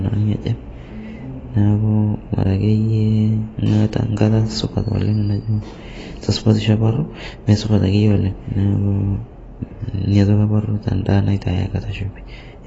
orng'ejep neeku ore akeyie ore tesupatisho mesupat akeyie oleng neeku ninye apa atalarrua te ndaa natipika shumbi.